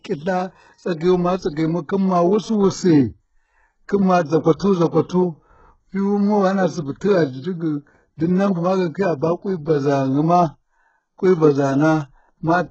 ƙiLtha tsagyi wi mu tsigyimu khin ma wusi-wusi khin ma ʒakwatu-ʒakwatu, fiwiyu maniya tigha jigyi dinnan bu ma khi khiya ba ƙwi jiggi dinnan bu ma khi khiya ba ƙwi baʒan ghima, ƙwi baʒana, ma